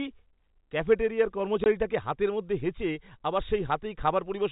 ক্যাফেটেরিয়ার কর্মচারীটাকে হাতের মধ্যে হেঁচে আবার সেই হাতেই খাবার পরিবেশন